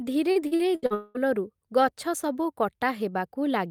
ଧୀରେ ଧୀରେ ଜଙ୍ଗଲରୁ ଗଛସବୁ କଟା ହେବାକୁ